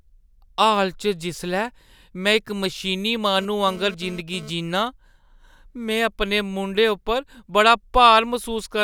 हाल च जिसलै में इक मशीनी माह्‌नू आंह्गर जिंदगी जीन्नाा आं, में अपने मूंढे उप्पर बड़ा भार मसूस